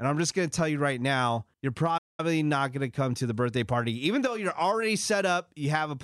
And I'm just going to tell you right now, you're probably not going to come to the birthday party. Even though you're already set up, you have a